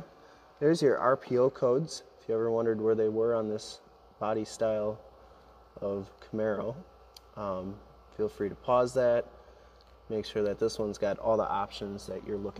There's your RPO codes, if you ever wondered where they were on this body style of Camaro. Um, feel free to pause that. Make sure that this one's got all the options that you're looking